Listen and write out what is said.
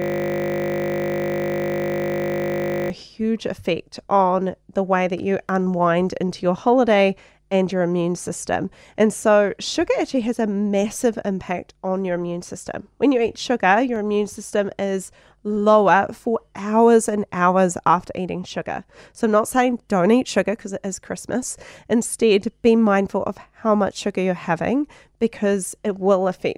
huge effect on the way that you unwind into your holiday and your immune system. And so, sugar actually has a massive impact on your immune system. When you eat sugar, your immune system is lower for hours and hours after eating sugar. So I'm not saying don't eat sugar because it is Christmas. Instead, be mindful of how much sugar you're having because it will affect